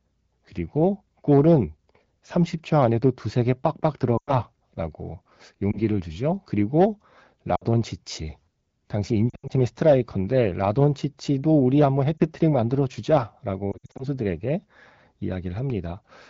그리고 골은 30초 안에도 두세 개 빡빡 들어가 라고 용기를 주죠. 그리고 라돈치치. 당시 인천팀의 스트라이커인데 라돈치치도 우리 한번 해트트릭 만들어 주자 라고 이렇게 선수들에게 이야기를 합니다.